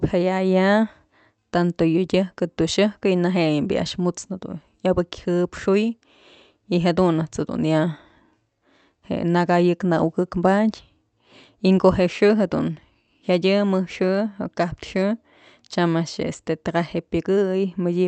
jaya'ay ya'a tanto yodyëjkë toxëjkë y najëyëm bi'i a'ax mut'snë ëbëkyë jëb xuy y jadun ëjt's jedun ya'a je'e nëkayë je'e në ukëk padyë y ko'o jë xë jedun jyadyë mëj xë o kaptë xë tyam a'ax je'e traje pyëkëy mëdyëbe